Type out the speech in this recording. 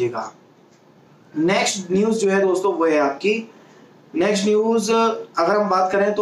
लीजिएगा next news जो है दोस्तों वो है आपकी नेक्स्ट न्यूज अगर हम बात करें तो